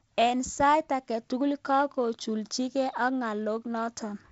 Ik sait aketugul gokogojuljigei ik ngalot notok.